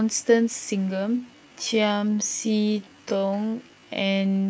Constance Singam Chiam See Tong and